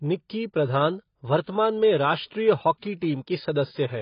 निक्की प्रधान वर्तमान में राष्ट्रीय हॉकी टीम की सदस्य हैं।